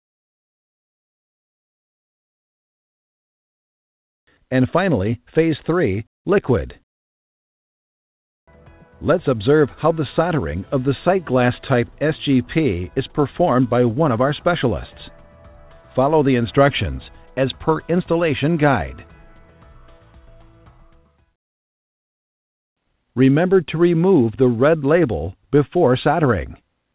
and finally, phase 3, liquid. Let's observe how the soldering of the sight glass type SGP is performed by one of our specialists. Follow the instructions as per installation guide. Remember to remove the red label before soldering.